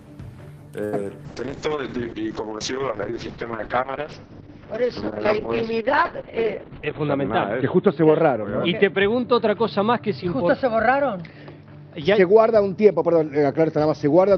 eh, tenés todo, y, como decimos, hay un sistema de cámaras. Por eso, la intimidad eh, es fundamental. que justo se borraron. Y te pregunto otra cosa más que si... ¿Justo se borraron? Se guarda un tiempo, perdón, aclaro esta nada más, se guardan